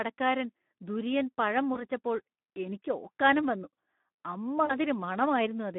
കടക്കാരൻ ദുരിയൻ പഴം മുറിച്ചപ്പോൾ എനിക്ക് ഓക്കാനം വന്നു; അമ്മാതിരി മണമായിരുന്നു അതിന്.